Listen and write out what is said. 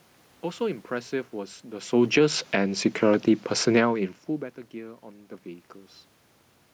also impressive were the soldiers and security personnel in full battle gear on the vehicles